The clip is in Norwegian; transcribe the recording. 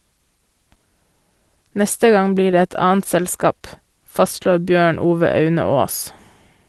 Neste gang blir det et annet selskap, fastslår Bjørn Ove Aune-Aas.